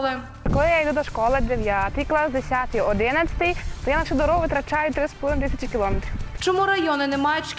Коли я йду до школи 9 клас, 10, 11, то я на цю дорогу витрачаю 3,5 тисячі кілометрів. Чому райони не мають